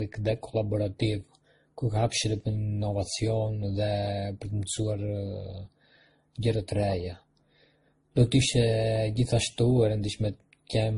dhe kolaborativ, ku ka hapësirë për inovacion dhe për të mësuar gjëra të reja. Do të ishte gjithashtu e rëndësishme të kem